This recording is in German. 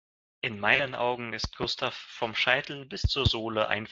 In meinen Augen ist Gustav vom Scheitel bis zur Sohle ein